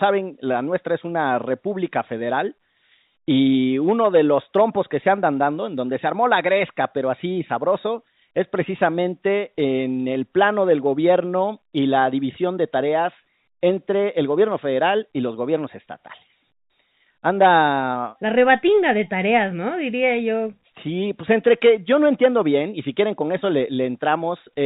saben, la nuestra es una república federal y uno de los trompos que se andan dando, en donde se armó la gresca, pero así sabroso, es precisamente en el plano del gobierno y la división de tareas entre el gobierno federal y los gobiernos estatales anda... La rebatinga de tareas, ¿no? Diría yo. Sí, pues entre que yo no entiendo bien, y si quieren con eso le, entramos